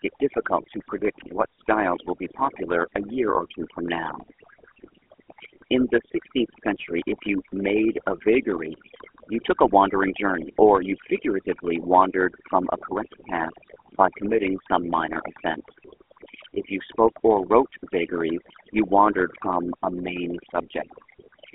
it difficult to predict what styles will be popular a year or two from now. In the 16th century, if you made a vagary, you took a wandering journey, or you figuratively wandered from a correct path by committing some minor offense. If you spoke or wrote vagaries, you wandered from a main subject.